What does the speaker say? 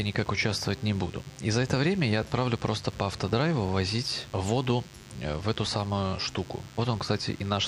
никак участвовать не буду. И за это время я отправлю просто по автодорожке драйва возить воду э, в эту самую штуку. Вот он, кстати, и наш